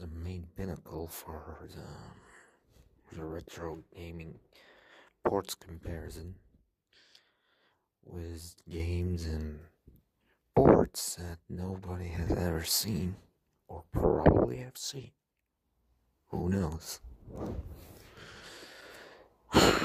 main pinnacle for the, the retro gaming ports comparison with games and ports that nobody has ever seen or probably have seen. Who knows?